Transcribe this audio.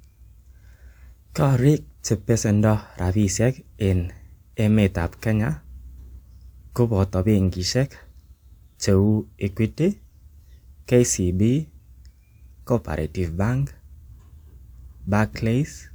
Korik che besendo rabishek en emet ab Kenya koboto bengishek cheu Equity, KCB, Cooperative Bank, Barclays